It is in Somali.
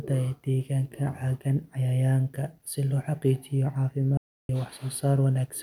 tahay deegaan ka caagan cayayaanka si loo xaqiijiyo caafimaad iyo wax soo saar wanaagsan.